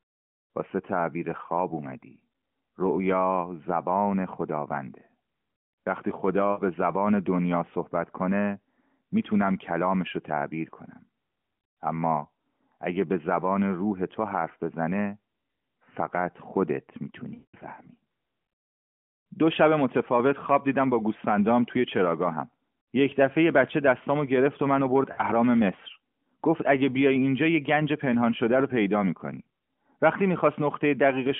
واسه تعبیر خواب اومدی رؤیا زبان خداونده وقتی خدا به زبان دنیا صحبت کنه میتونم کلامش رو تعبیر کنم اما اگه به زبان روح تو حرف بزنه فقط خودت میتونی بفهمی دو شب متفاوت خواب دیدم با گوسفندام توی چراگاهم یک دفعه یه بچه دستامو گرفت و منو برد اهرام مصر گفت اگه بیای اینجا یه گنج پنهان شده رو پیدا میکنی وقتی میخواست نقطه دقیقش